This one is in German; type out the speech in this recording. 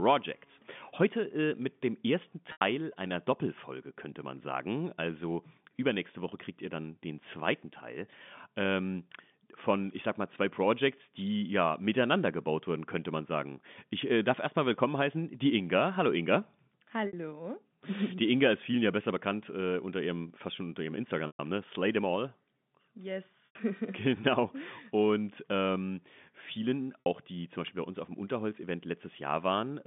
Projects. Heute äh, mit dem ersten Teil einer Doppelfolge, könnte man sagen. Also übernächste Woche kriegt ihr dann den zweiten Teil. Ähm, von, ich sag mal, zwei Projects, die ja miteinander gebaut wurden, könnte man sagen. Ich äh, darf erstmal willkommen heißen, die Inga. Hallo Inga. Hallo. Die Inga ist vielen ja besser bekannt äh, unter ihrem, fast schon unter ihrem Instagram-Namen, ne? Slay them all. Yes. genau. Und ähm, vielen, auch die zum Beispiel bei uns auf dem Unterholz-Event letztes Jahr waren,